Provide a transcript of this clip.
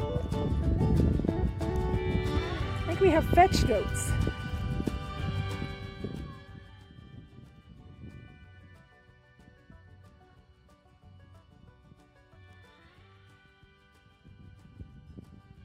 fetch goats.